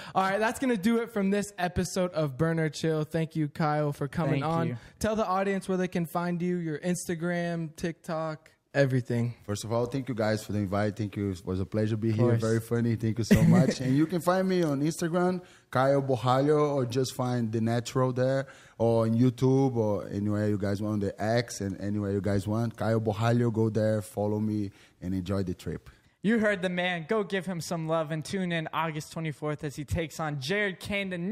all right, that's gonna do it from this episode of Burner Chill. Thank you, Kyle, for coming Thank on. You. Tell the audience where they can find you, your Instagram, TikTok everything. First of all, thank you guys for the invite. Thank you. It was a pleasure to be here. Very funny. Thank you so much. and you can find me on Instagram, Caio Borralho, or just find The Natural there, or on YouTube, or anywhere you guys want, the X, and anywhere you guys want. Caio Borralho, go there, follow me, and enjoy the trip. You heard the man. Go give him some love and tune in August 24th as he takes on Jared Cannonier